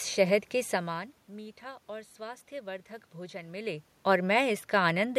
शहद के समान मीठा और स्वास्थ्यवर्धक भोजन मिले और मैं इसका आनंद